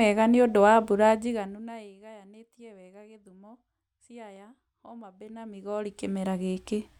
mega nĩũndũ wa mbura njiganu na ĩĩgayanĩtie wega Kisumu, Siaya, Homabay na Migori kĩmera gĩkĩ